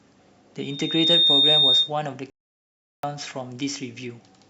the Integrated Programme was one of the outcome from this review